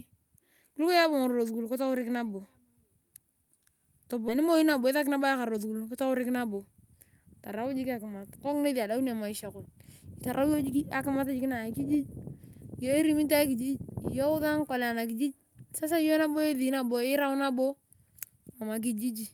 kulie iyong abongor losukul kitourik nabo. Tapolor animoi nabo isaki aekar losukul kitourik nabo tarau jik akimat. Kungina ngesi adauni emaisha kon tarau iyong jik akimat na akijij iyong irimit akijiji iyong iusae ngikolea anakijij sasa iyo nabo esi nabo irau nabo mama kijiji.